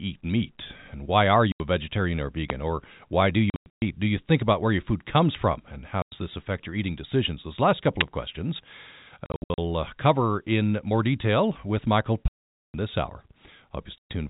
eat meat? And why are you a vegetarian or vegan? Or why do you eat meat? Do you think about where your food comes from? And how does this affect your eating decisions? Those last couple of questions uh, we'll uh, cover in more detail with Michael this hour. Hope you stay tuned